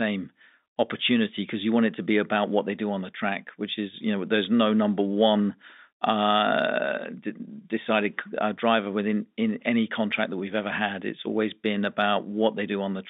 same opportunity because you want it to be about what they do on the track, which is, you know, there's no number one uh, d- decided a uh, driver within in any contract that we've ever had. It's always been about what they do on the